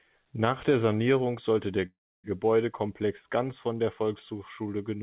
Nach der Sanierung sollte der Gebäude-Komplex ganz von der Volkshochschule